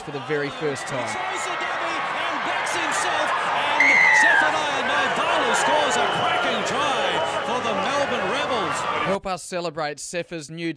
for the very first time. Help us celebrate Sefa's new